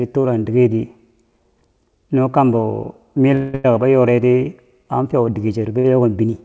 torang diketi no kambo melako yoredi an fiyau diker che bou yoken binee